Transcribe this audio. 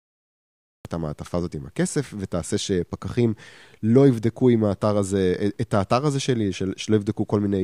את המעטפה הזאת עם הכסף ותעשה שפקחים לא יבדקו עם האתר הזה, אה, את האתר הזה שלי, של, שלא יבדקו כל מיני,